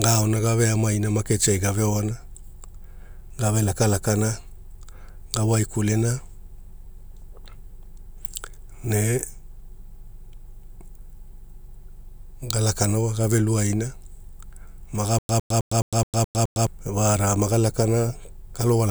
Gaona gaveamaina maaketiai gaveoana, gave lakalakana, gawaikulena ne galakana wa, gave luaina, magama wara maga lakana kalova